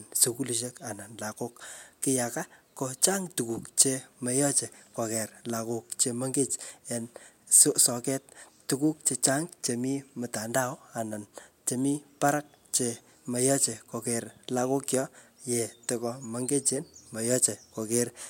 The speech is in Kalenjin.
sukulishek anan lagok. Kiy age kochang tuguk che mayache koker lagok che mengechen eng so-soket. Tuguk chechang chemii mtandao anan che mii barak che mayache koker lagok chok yetiko mengechen. Mayache koker